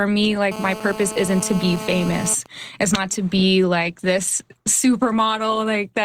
me like my purpose isn't to be famous it's not to be like this supermodel like that